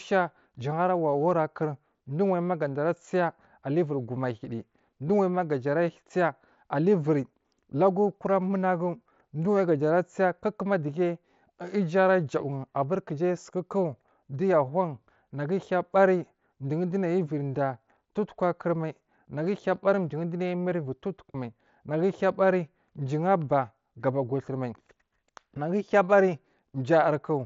musha jan ara wawara akur duwayi ma gada ara tsaya alufiri gu mahidiyi duwayuma ga duwo ara tsaya aluviri lagu ri kura munagu duwai ga ja ara tsaya kukomadige uju ara jawo, un aburi ku jai sukuku duya ahun nagu ahiya bari dun dunai uvirida towotuku akur mai nagu a hiya bari dowo dunai u mairuvu dowo tukumai, nagu ahiya bari du, un bag aba gu turi mai nagu ahiya bari jayar ku